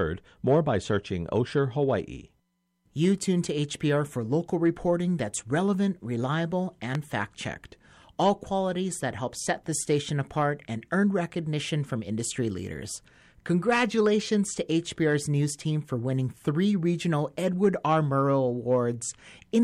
More by searching Osher Hawaii. You tune to HPR for local reporting that's relevant, reliable, and fact checked. All qualities that help set the station apart and earn recognition from industry leaders. Congratulations to HPR's news team for winning three regional Edward R. Murrow Awards in